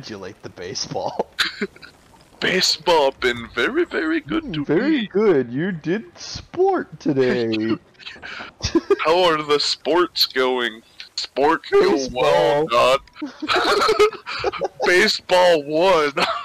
the baseball. baseball been very, very good to very me. Very good. You did sport today. How are the sports going? Sport go well, God. baseball won.